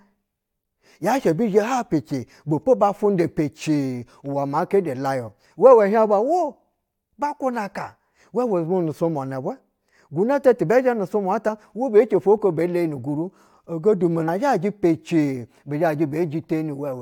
yaɛhɛ ebi zhe hwai pece ibepo ba funda pece hwɛ maa kdede laya-o iwɛwɛ hiɛh bu awo bakwuna-aka, iwɛwɛ zhe nu sumwa nɛbwɛ, igɛtɛ bɛɛ zhɛ nu sumwa ta beci afwo afwo ko bee teyi nu guru. Ogodumo na zhajɛ pece bi zuajɛ bee jiteni iwɛwɛ